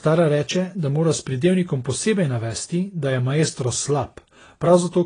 Stara reče, da mora s pridevnikom posebej navesti, da je maestro slab, prav zato,